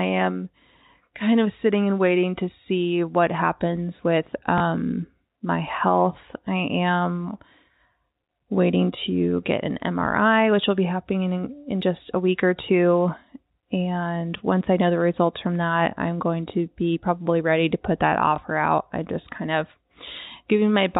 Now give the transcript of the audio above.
am kind of sitting and waiting to see what happens with um, my health. I am waiting to get an MRI, which will be happening in, in just a week or two. And once I know the results from that, I'm going to be probably ready to put that offer out. I just kind of giving my